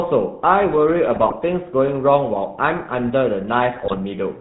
also I worry about things going wrong while I'm under the knife or needle